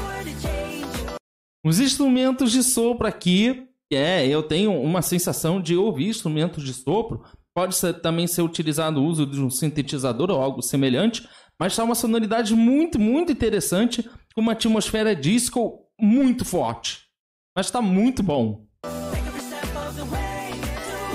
Os instrumentos de sopro aqui, é, eu tenho uma sensação de ouvir instrumentos de sopro. Pode ser, também ser utilizado o uso de um sintetizador ou algo semelhante, mas está uma sonoridade muito, muito interessante, com uma atmosfera disco muito forte. Mas está muito bom.